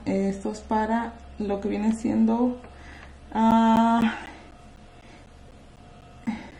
estos para lo que viene siendo... Ah,